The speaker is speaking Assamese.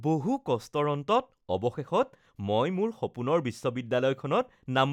বহু কষ্টৰ অন্তত অৱশেষত মই মোৰ সপোনৰ বিশ্ববিদ্যালয়খনত